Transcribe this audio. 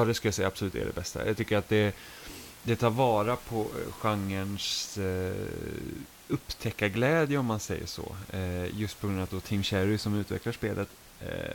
det skulle jag säga absolut är det bästa. Jag tycker att det, det tar vara på eh, genrens eh, upptäckarglädje om man säger så. Eh, just på grund av att då Tim Cherry som utvecklar spelet eh,